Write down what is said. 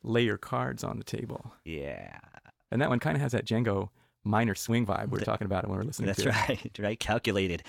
lay your cards on the table. Yeah. And that one kind of has that Django minor swing vibe we were the, talking about it when we were listening that's to That's right. Right. Calculated.